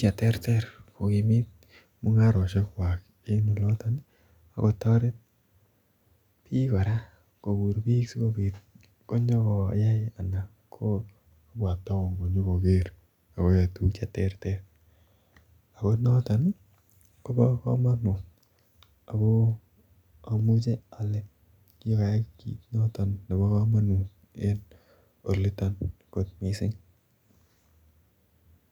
cheterter kogimiit mungarosheek kwaak en oloton iih, ak kotoret biik koraa koguur biik sigobiit konyogoyaai anan kobwa town konyogoger agoyoe tuguuk cheterter, ago noton iih kobo komonuut ago amuche ole kigoyaai noton nebo komonuut en oliton kot mising.